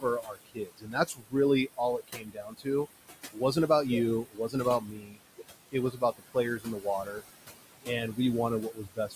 for our kids, and that's really all it came down to. It wasn't about you, it wasn't about me. It was about the players in the water and we wanted what was best